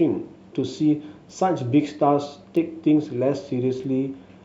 to see such big stars take things less seriously